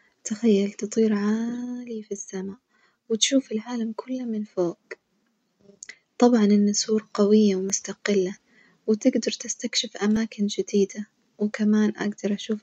تخيل تطير عاالي في السما وتشوف العالم كله من فوج، طبعًا النسور قوية ومستقلة وتجدر تستكشف أماكن جديدة وكمان أجدر أشوف